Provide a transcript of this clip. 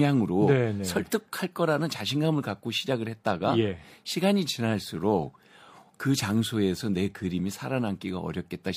방향으로 네네. 네. 설득할 거라는 자신감을 갖고 시작을 했다가 예. 시간이 지날수록 그 장소에서 내 그림이 살아남기가 어렵겠다